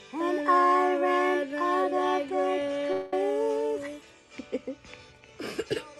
and I ran out of the grave. the